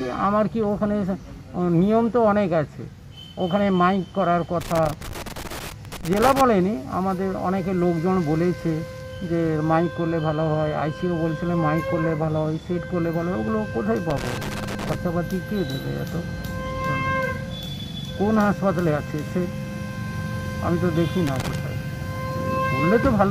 আমার কি ওখানে নিয়ম তো অনেক আছে ওখানে মাইক করার কথা জেলা বলেনি আমাদের অনেকে লোকজন বলেছে যে মাইক করলে ভালো হয় আইসিও বলছিলেন মাইক করলে ভালো হয় সেট করলে ভালো হয় ওগুলো কোথায় পাবো খরচাপাতি কে দেবে এত কোন হাসপাতালে আছে সে আমি তো দেখি না কোথায় বললে তো